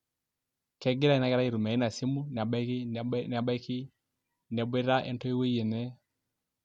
kegira inakerai aitumia inasimu nebaiki neboita entoiwuoi enye,